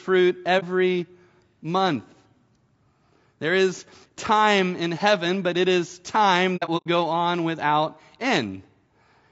fruit every month. There is time in heaven, but it is time that will go on without end.